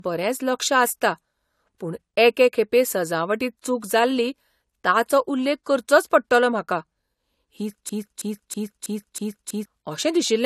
बरेंच लक्ष आसता. पूण एके खेपे सजावटींत चूक जाल्ली ताचो उल्लेख करचोच पडटलो म्हाका. ही आसतअशें दिशिल्लें